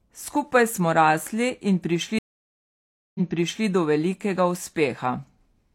Skupaj smo rasli in prišli do velikega uspeha.